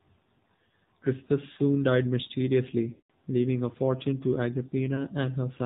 Crispus soon died mysteriously, leaving a fortune to Agrippina and her